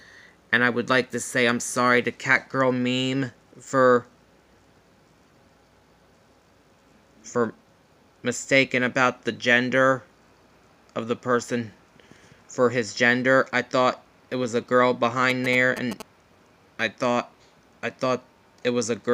And I would like to say I'm sorry to Catgirl Meme for for mistaken about the gender of the person for his gender. I thought it was a girl behind there and I thought I thought it was a